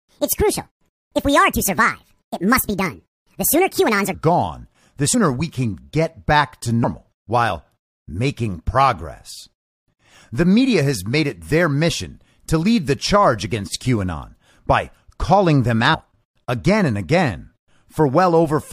It's crucial. If we are to survive, it must be done. The sooner QAnons are gone, the sooner we can get back to normal while making progress. The media has made it their mission to lead the charge against QAnon by calling them out again and again for well over